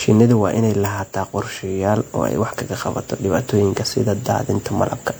Shinnidu waa inay lahaataa qorshayaal ay wax kaga qabato dhibaatooyinka sida daadinta malabka.